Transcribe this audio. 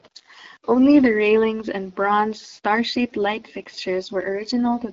Only the railings and bronze, star-shaped light fixtures were original to